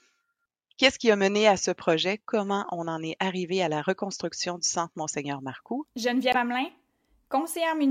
Qu'est-ce qui a mené à ce projet? Comment on en est arrivé à la reconstruction du centre Monseigneur Marcoux? Geneviève Hamelin, conseillère